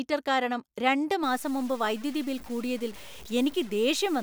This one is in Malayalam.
മീറ്റർ കാരണം രണ്ട് മാസം മുമ്പ് വൈദ്യുതി ബിൽ കൂടിയതിൽ എനിക്ക് ദേഷ്യം